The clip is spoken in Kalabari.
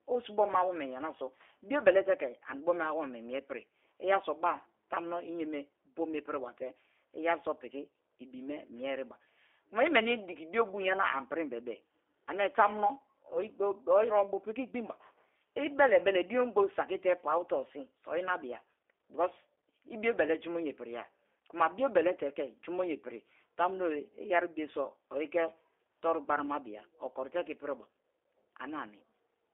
osibo̱ awome̱ yanaso̱ bi̱obe̱le̱ teke̱ ani̱ bo̱me̱ awome̱ mie piri iyeriso baa tamuno inyeme bo̱ma ipiriba te̱ i̱ye̱ri̱so̱ piki ibime̱ mie eriba̱. Kuma i̱me̱ni̱ dikibiobu yana ani̱ piri ne̱be̱-e. Ame̱ tomano ori-o̱bu̱ pi̱ki̱ i̱ gbi̱nda. Ibe̱le̱be̱le̱ din-ogbo saki̱te̱ pawu̱-te̱ o̱sin o̱si̱n o̱ inobiya because ibiobele jumo̱ ye̱a piri ya, ku̱ma biobele iyerobe so̱ onike̱ to̱ru̱ gbarima bi̱a ana-ni̱.